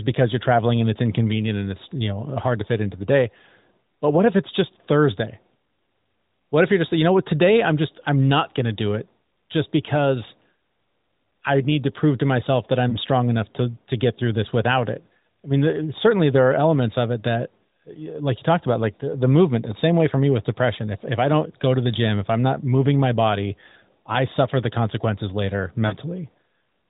because you're traveling and it's inconvenient and it's you know hard to fit into the day. But what if it's just Thursday? What if you're just you know what today I'm just I'm not going to do it just because I need to prove to myself that I'm strong enough to to get through this without it. I mean, the, certainly there are elements of it that, like you talked about, like the, the movement. The same way for me with depression. If if I don't go to the gym, if I'm not moving my body, I suffer the consequences later mentally